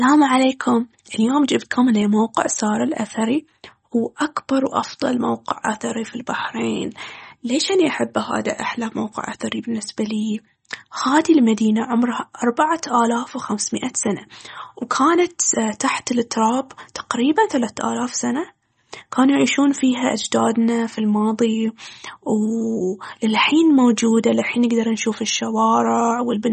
السلام عليكم. اليوم جبتكم لي موقع سار الأثري. هو أكبر وأفضل موقع أثري في البحرين. ليش أني أحبه هذا أحلى موقع أثري بالنسبة لي؟ هاذي المدينة عمرها أربعة آلاف وخمس مئة سنة، وكانت تحت التراب تقريباً ثلاثة آلاف سنة. كانوا يعيشون فيها أجدادنا في الماضي، وللحين موجودة، للحين نقدر نشوف الشوارع